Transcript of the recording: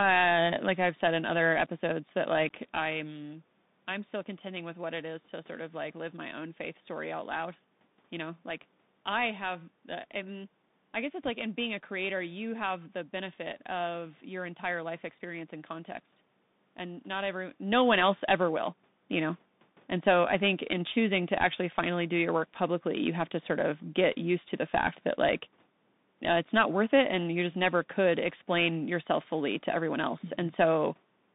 Uh, like I've said in other episodes, that like I'm I'm still contending with what it is to sort of like live my own faith story out loud you know like i have the and i guess it's like in being a creator you have the benefit of your entire life experience and context and not every no one else ever will you know and so i think in choosing to actually finally do your work publicly you have to sort of get used to the fact that like uh, it's not worth it and you just never could explain yourself fully to everyone else and mm-hmm. so